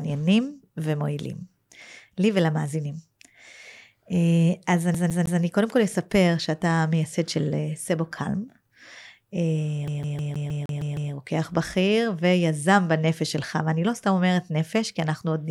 מעניינים ומועילים, לי ולמאזינים. אה, אז אני קודם כל אספר שאתה מייסד של אה, סבו קלם, אה, רוקח בכיר ויזם בנפש שלך. ואני לא סתם אומרת נפש, כי אנחנו עוד